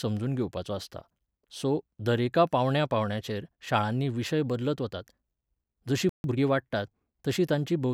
समजून घेवपाचो आसता. सो, दरेका पावंड्या पावंड्याचेर शाळांनी विशय बदलत वतात. जशीं भुरगीं वाडटात, तशी तांची